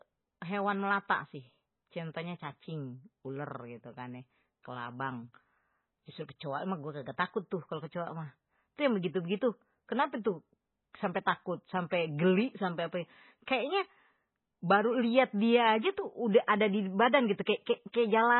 hewan melata sih contohnye, cacing, kelabang itu sampai takut sampai geli sampai kayaknya baru lihat dia aja tuh udah ada di badan gitu kayak kayak jalan